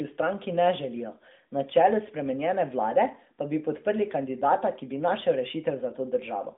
v stranki ne želijo, na čelu spremenjene vlade pa bi podprli kandidata, ki bi našel rešitev za to državo.